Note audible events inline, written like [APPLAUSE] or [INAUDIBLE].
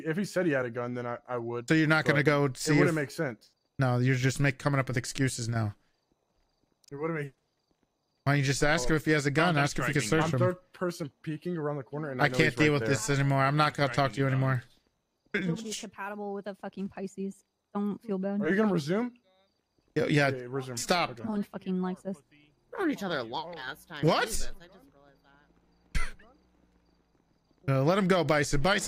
if he said he had a gun, then I, I would. So you're not gonna go see. It wouldn't if, make sense. No, you're just make coming up with excuses now. It wouldn't make why don't you just ask oh, him if he has a gun? Oh, ask if he can search I'm him. I'm third person peeking around the corner, and I, I can't deal right with there. this anymore. I'm not gonna talk to you anymore. Nobody's compatible with a fucking Pisces. Don't feel bad. Are you gonna resume? Yeah, yeah. Okay, resume. Stop. No one fucking likes us. We're on each other a long ass time. What? [LAUGHS] uh, let him go, Bison. Bison,